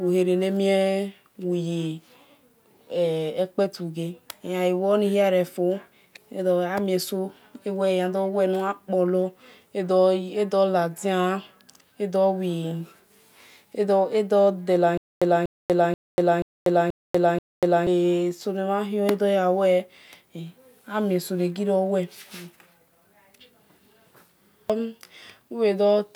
Ne mienmu yi ekpe-tiughem eghem- huonihia fo, amieso ewe ekhia dho lue ne gha kpolop edho ladian, edho dehi amieso negiro lue, uwi bhe dho